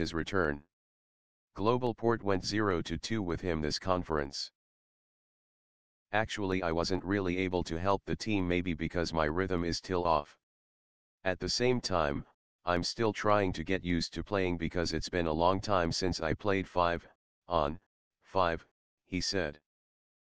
his return. Global Port went 0-2 with him this conference. Actually I wasn't really able to help the team maybe because my rhythm is still off. At the same time, I'm still trying to get used to playing because it's been a long time since I played 5, on, 5, he said.